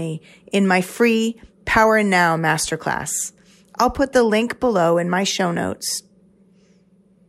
me in my free Power Now Masterclass. I'll put the link below in my show notes.